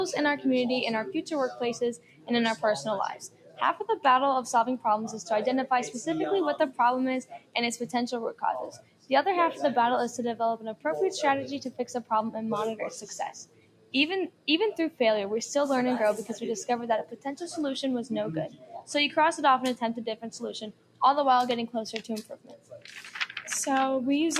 in our community, in our future workplaces, and in our personal lives. Half of the battle of solving problems is to identify specifically what the problem is and its potential root causes. The other half of the battle is to develop an appropriate strategy to fix a problem and monitor its success. Even even through failure, we still learn and grow because we discovered that a potential solution was no good. So you cross it off and attempt a different solution, all the while getting closer to improvement. So we use